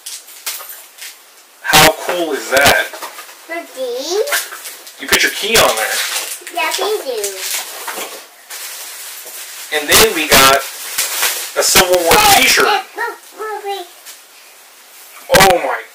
How cool is that? You put your key on there. Yeah, they do. And then we got a Civil War t-shirt. Oh my